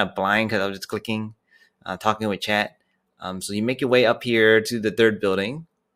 of blind because I was just clicking, uh, talking with chat. Um, so you make your way up here to the third building.